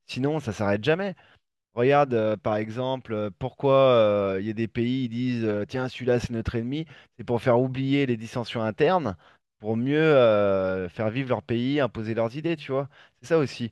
Sinon, ça s'arrête jamais. Regarde, euh, par exemple, euh, pourquoi euh, il y a des pays qui disent euh, tiens, celui-là c'est notre ennemi, c'est pour faire oublier les dissensions internes, pour mieux euh, faire vivre leur pays, imposer leurs idées, tu vois. C'est ça aussi.